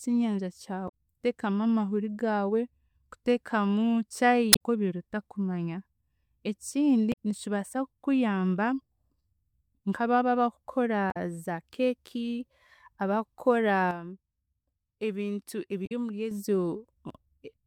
ekyenyanja kyawe, kuteekamu mahuri gaawe, kuteekamu chai oku obiire otakumanya, ekindi nikibaasa kukuyamba nk'aba aba abakukora za cake, abakukora ebintu ebiri omuryegyo